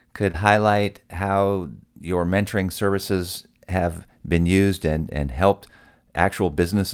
could highlight how your mentoring services have been used and, and helped actual businesses